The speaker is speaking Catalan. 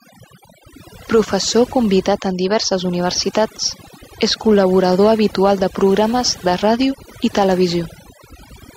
Professor convidat en diverses universitats, és col·laborador habitual de programes de ràdio i televisió.